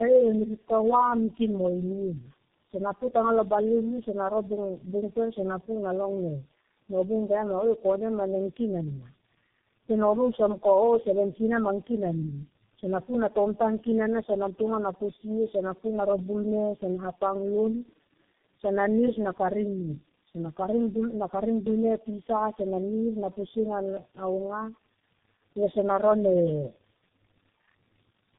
yo, yome ripka vam ngkin mo inie ma sona pu tanga lo bale vli sona ro bung per sona pu na long ne nobung koma ma oi kone ma ne ngkin ana. Pe robung koma ma oi kone ma ne ngkin ana sona ntonga sona posie na pu na ro bulme na hapang lon sona nir na karing ni. Sona karing bulme pisa sona nir na posie aunga yo sona rone,